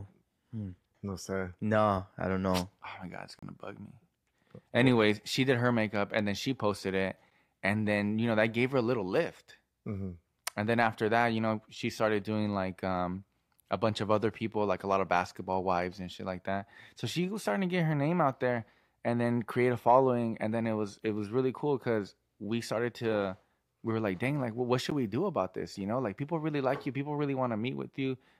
Hmm. No sé. No, I don't know. Oh my god, it's gonna bug me. Anyways, she did her makeup and then she posted it, and then you know that gave her a little lift. Mm-hmm. And then after that, you know, she started doing like um, a bunch of other people, like a lot of basketball wives and shit like that. So she was starting to get her name out there, and then create a following. And then it was it was really cool because we started to we were like, dang, like, well, what should we do about this? You know, like people really like you. People really want to meet with you.